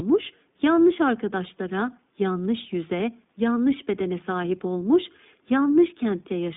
doğmuş, yanlış arkadaşlara, yanlış yüze, yanlış bedene sahip olmuş, yanlış kentte